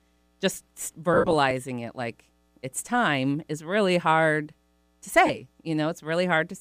just verbalizing it like it's time is really hard to say. You know, it's really hard to